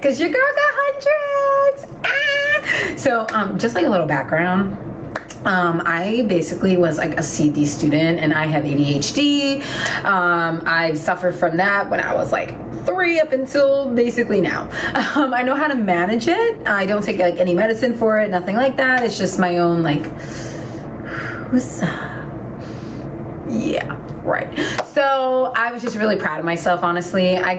because your girl got hundreds. Ah! So um, just like a little background, um, I basically was like a CD student and I have ADHD. Um, I've suffered from that when I was like three up until basically now. Um, I know how to manage it. I don't take like any medicine for it, nothing like that. It's just my own like, yeah, right. So I was just really proud of myself, honestly. I